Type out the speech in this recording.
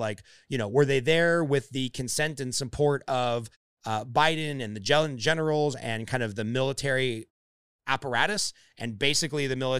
Like, you know, were they there with the consent and support of uh, Biden and the generals and kind of the military apparatus. And basically, the military